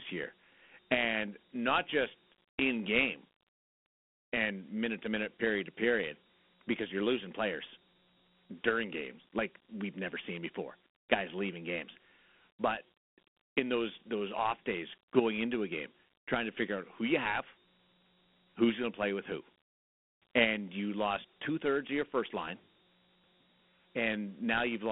year, and not just in game and minute to minute, period to period, because you're losing players during games like we've never seen before. Guys leaving games, but in those those off days going into a game, trying to figure out who you have, who's going to play with who and you lost two thirds of your first line, and now you've